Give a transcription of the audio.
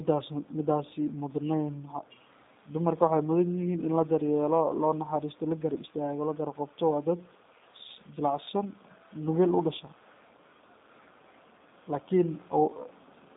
midaasi mudneyn. Dumarka waxeey mudan yihiin in la daryeelo ,loo naxaristo ,la garab istaago, la garab qabto ,waa dad jilicsan nugeel udhashay ,lakin